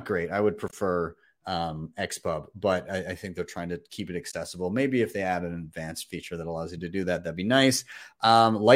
great i would prefer um, XPub, but I, I, think they're trying to keep it accessible. Maybe if they add an advanced feature that allows you to do that, that'd be nice. Um,